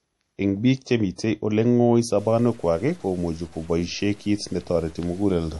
Eng' biik chemitei ole ng'oi sobonwekwak komuchi koboishe kiit netoreti muguleldo